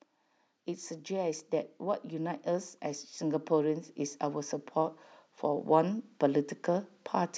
IT suggests that what unites us as Singaporeans is our support for one political party